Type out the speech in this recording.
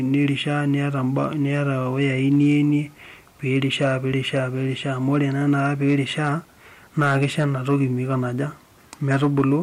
nirishaa niyata euyai nienie piirishaa piirishaa amuu ore naa ina kata piirishaa naa kisho ena toki metubu